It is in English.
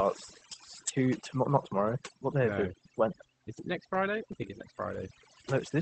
starts to, tomorrow. not tomorrow. What day is no. it? It's when. Is it next Friday? I think it's next Friday. No, it's this